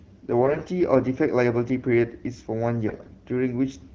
the warranty or defect liability period is for one year during which